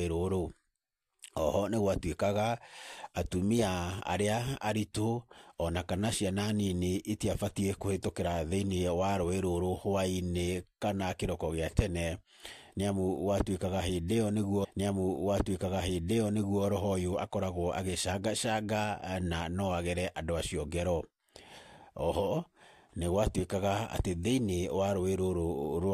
rũrũ. Oho, nĩ gwatwĩkaga atumia arĩa arĩtu o na kana ciana nini itiabatiĩ kũhetũkĩra thĩini wa rũũĩ rũrũ hwainĩ kana kĩroko gĩa tene, nĩ amu gwatwĩkaga hĩndĩ ĩyo nĩguo roho ũyũ akoragwo agĩcangacanga na no agere andũ acio ngero. Oho, nĩ gwatwĩkaga atĩ thĩ-inĩ wa rũũĩ rũrũ